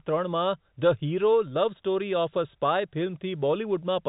ત્રણમાં 'the hero love story of a spy' ફિલ્મથી બોલીવુડમાં